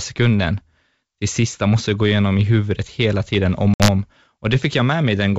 sekunden till sista, måste gå igenom i huvudet hela tiden om om. Och det fick jag med mig den